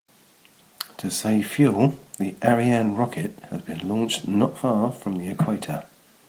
To save fuel, the Ariane rocket has been launched not far from the equator.